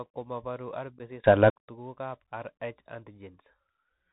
ko moboru RBCs alak tugulap Rh antigens.